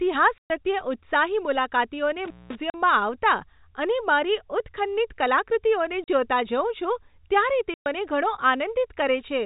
ઈતિહાસ પ્રત્યે ઉત્સાહી મુલાકાતીઓને મ્યુઝિયમમાં આવતા અને મારી ઉત્ખન્નિત કલાકૃતિઓને જોતાં જોઉં છું, ત્યારે તે મને ઘણો આનંદિત કરે છે.